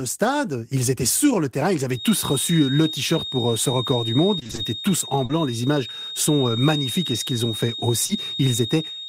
stade. Ils étaient sur le terrain, ils avaient tous reçu le t-shirt pour euh, ce record du monde, ils étaient tous en blanc, les images sont euh, magnifiques et ce qu'ils ont fait aussi, ils étaient